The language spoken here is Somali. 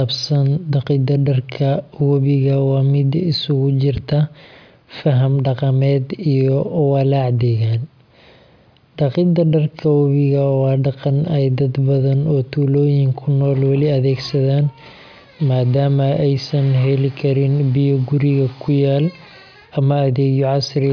saabsan dhaqidda dharka wabiga waa mid isugu jirta faham dhaqameed iyo walaac deegaan. Dhaqidda dharka wabiga waa dhaqan ay dad badan oo tuulooyinka ku nool weli adeegsadaan, maadaama aysan heli karin biyo guriga ku yaal ama adeegyo casri